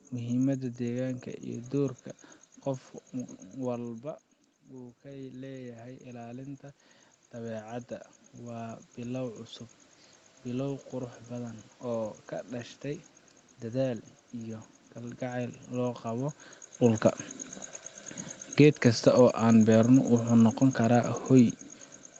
muhiimada deegaanka iyo doorka qof walba uu ku leeyahay ilaalinta dabeecadda. Waa bilow cusub bilow qurux badan oo ka dhashay dadaal iyo jacayl loo qabo dhulka. Geed kasta oo aan beerno wuxuu noqon karaa hooy